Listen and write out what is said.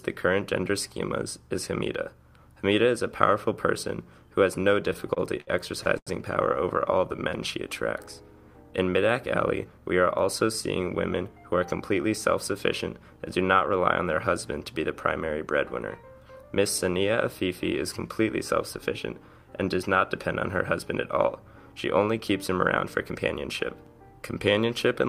the current gender schemas is Hamida. Hamida is a powerful person who has no difficulty exercising power over all the men she attracts. In Midaq Alley, we are also seeing women who are completely self sufficient and do not rely on their husband to be the primary breadwinner. Miss Sania Afifi is completely self sufficient and does not depend on her husband at all. She only keeps him around for companionship. Companionship and